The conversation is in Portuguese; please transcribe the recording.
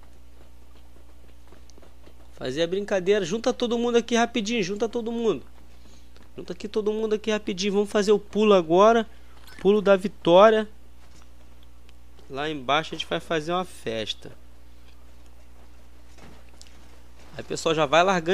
Fazer a brincadeira. Junta todo mundo aqui rapidinho. Junta todo mundo. Junta aqui todo mundo aqui rapidinho. Vamos fazer o pulo agora. Pulo da Vitória. Lá embaixo a gente vai fazer uma festa. Aí pessoal já vai largando